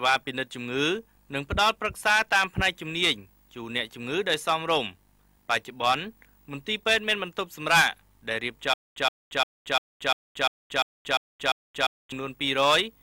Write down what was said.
វាពិនិត្យជំងឺនិងផ្ដល់ប្រឹក្សាតាមផ្នែកជំនាញជួអ្នកជំងឺដោយសមរម្យបច្ចុប្បន្នមន្ទីរពេទ្យមានបន្ទប់សម្រាប់ដែលរៀបចំនួន200